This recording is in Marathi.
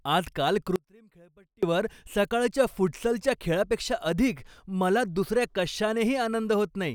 आजकाल खेळपट्टीवर सकाळच्या फुटसलच्या खेळापेक्षा अधिक मला दुसऱ्या कशानेही आनंद होत नाही.